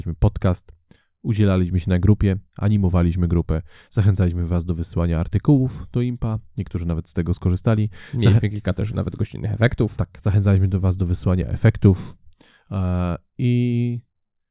podcast, udzielaliśmy się na grupie, animowaliśmy grupę, zachęcaliśmy was do wysyłania artykułów do IMPA, niektórzy nawet z tego skorzystali. Mieliśmy Zachę... kilka też nawet gościnnych efektów. Tak, zachęcaliśmy do was do wysyłania efektów e, i